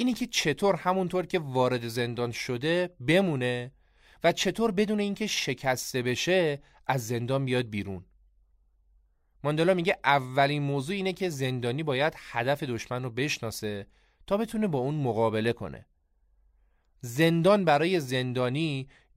اینه که چطور همونطور که وارد زندان شده بمونه و چطور بدون اینکه شکسته بشه از زندان بیاد بیرون ماندلا میگه اولین موضوع اینه که زندانی باید هدف دشمن رو بشناسه تا بتونه با اون مقابله کنه زندان برای زندانی